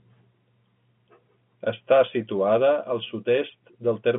Està situada al sud-est del